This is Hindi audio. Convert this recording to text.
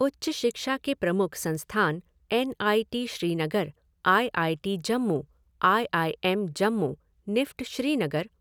उच्च शिक्षा के प्रमुख संस्थान N I T Srinagar, I I T Jammu, I I M. Jammu, NIFT Srinagar